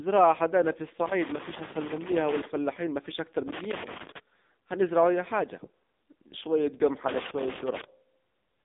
الزراعة حدانا في الصعيد مفيش اسهل منيها والفلاحين مفيش اكتر منيهم، هنزرعوا اي حاجة، شوية جمح على شوية درة